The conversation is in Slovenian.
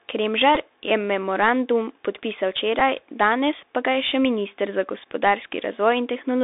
Kremžar je memorandum podpisal včeraj, danes pa ga je še minister za gospodarski razvoj in